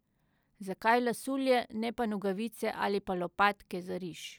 Zakaj lasulje, ne pa nogavice ali pa lopatke za riž?